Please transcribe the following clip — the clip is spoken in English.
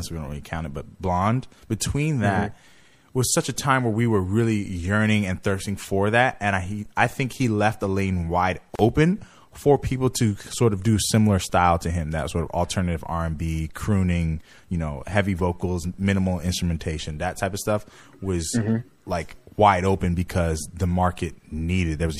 we don't really count it, but Blonde between that mm-hmm. was such a time where we were really yearning and thirsting for that. And I he, I think he left the lane wide open for people to sort of do similar style to him that sort of alternative r&b crooning you know heavy vocals minimal instrumentation that type of stuff was mm-hmm. like wide open because the market needed there was a